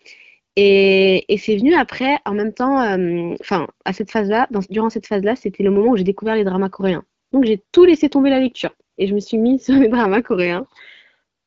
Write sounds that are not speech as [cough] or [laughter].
Et, et c'est venu après, en même temps, euh, enfin, à cette phase-là, dans- durant cette phase-là, c'était le moment où j'ai découvert les dramas coréens. Donc j'ai tout laissé tomber la lecture et je me suis mise [laughs] sur les dramas coréens.